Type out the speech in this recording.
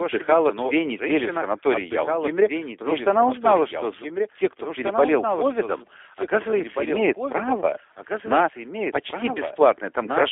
ошибиться, но женщина отдыхала две недели в санатории Яунгемере, потому что она узнала, что те, кто переболел ковидом, оказывается, имеет право на